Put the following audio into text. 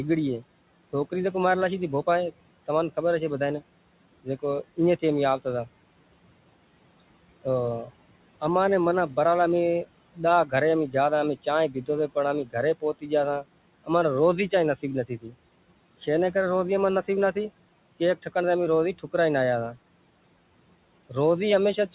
مانڑاں جکو زاوتا